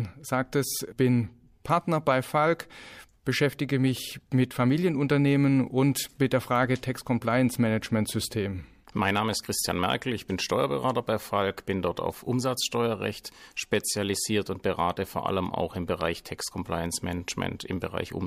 sagtest, bin Partner bei Falk, beschäftige mich mit Familienunternehmen und mit der Frage Tax Compliance Management System. Mein Name ist Christian Merkel, ich bin Steuerberater bei Falk, bin dort auf Umsatzsteuerrecht spezialisiert und berate vor allem auch im Bereich Tax Compliance Management, im Bereich